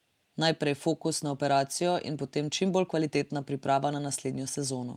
Najprej fokus na operacijo in potem čim bolj kvalitetna priprava na naslednjo sezono.